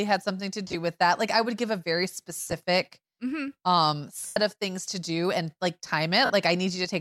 had something to do with that like i would give a very specific mm-hmm. um set of things to do and like time it like i need you to take